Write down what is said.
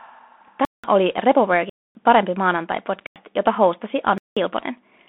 oli Repoworking Parempi maanantai-podcast, jota hostasi Anna Kilponen.